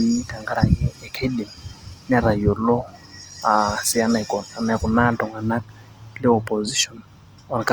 sii tenkaraki keidim netayiolo aa sii enaikunaa iltung'anak le opposition